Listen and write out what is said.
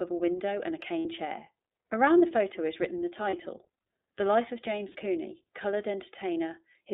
of a window and a cane chair. Around the photo is written the title the life of James Cooney, coloured entertainer,